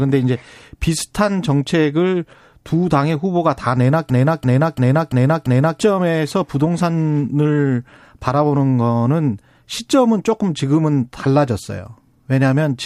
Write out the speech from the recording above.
근데 이제 비슷한 정책을 두 당의 후보가 다 내놨기 시점에서 부동산을 바라보는 거는 시점은 조금 지금은 달라졌어요. 왜냐하면